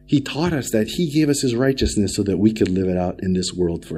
he taught us that he gave us his righteousness so that we could live it out in this world for